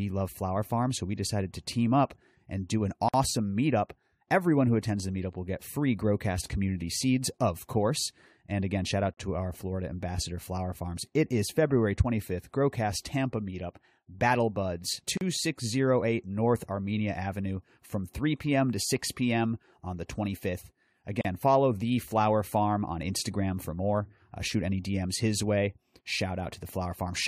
we love Flower Pharm. So we decided to team up and do an awesome meetup Everyone who attends the meetup will get free Growcast community seeds, of course. And again, shout out to our Florida ambassador, Flower Pharms. It is February 25th, Growcast Tampa meetup, Battle Buds, 2608 North Armenia Avenue from 3 p.m. to 6 p.m. on the 25th. Again, follow The Flower Pharm on Instagram for more. Uh, shoot any DMs his way. Shout out to the Flower Pharm.